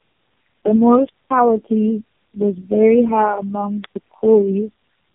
The mortality was very high among the coolies